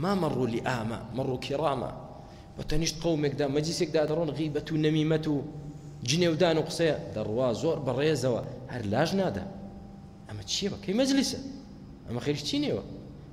ما مروا لآما مروا كراما وتنش تەنیشت دا مەجیسێکدا درون و نەمیمەت و جنێودان و دروا زور زۆر بەڕێزەوە هر لاج نادا ئەمە چییە بەکەی مەجلیسە ئەمە خەریش چینەوە